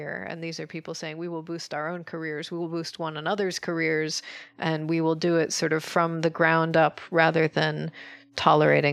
And these are people saying, we will boost our own careers, we will boost one another's careers, and we will do it sort of from the ground up rather than tolerating